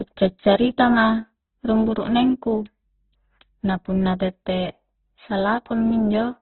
a'cari-carita ma rung burukneng ku na punna tette salapang mi injo